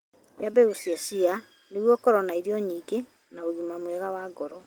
Iria mbegũ cia chia nĩguo ũkorũo na irio nyingĩ na ũgima mwega wa ngoro.